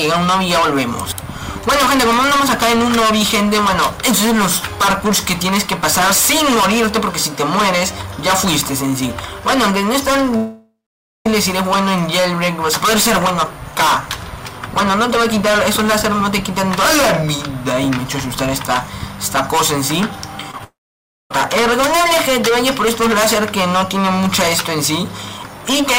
llegar a un nuevo y ya volvemos bueno, gente, como andamos acá en un novi, gente, bueno, esos son los parkours que tienes que pasar sin morirte, porque si te mueres, ya fuiste en sí. Bueno, aunque no están difíciles, si eres bueno en jailbreak, vas a poder ser bueno acá. Bueno, no te va a quitar, esos láser no te quitan toda la vida. Y me hecho asustar esta, cosa en sí. importa. el recomendable es que te vayas por estos láser que no tienen mucha esto en sí. Y que